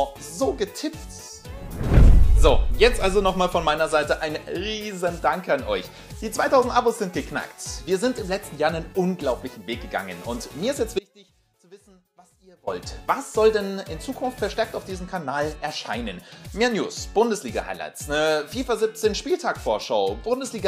so getippt? So, jetzt also nochmal von meiner Seite ein riesen Dank an euch. Die 2000 Abos sind geknackt. Wir sind im letzten Jahr einen unglaublichen Weg gegangen und mir ist jetzt wollt. Was soll denn in Zukunft verstärkt auf diesem Kanal erscheinen? Mehr News, Bundesliga-Highlights, eine FIFA 17 Spieltag-Vorschau,